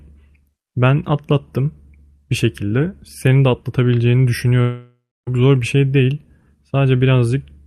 ben atlattım bir şekilde. Senin de atlatabileceğini düşünüyorum. Çok zor bir şey değil. Sadece birazcık